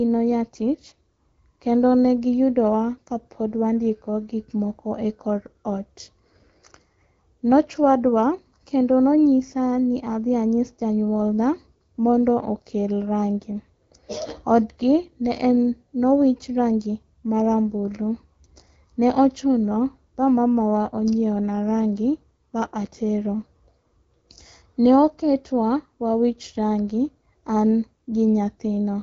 noya tich kendo negi yudowa kapod wandiko gik moko ekor oot. Nochwadwa kendo nonyisani ni adhi anyis janyuolna mondo okel rangi. Odgi ne en nowich rangi mara mbulu ne ochuno ma mamawa onyiewona rangi ma atero. Noketwa wawich rangi an gi nyathino.